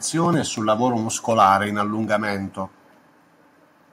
e sul lavoro muscolare in allungamento.